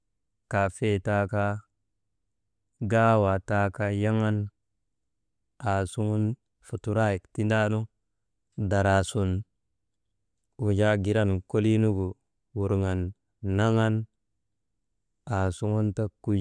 kaafe taa kaa, gaawaa taa kaa yaŋan aasuŋun futuaayek tindaanu daraasun, wujaa giran koliinugu wurŋan naŋan aasuŋun ta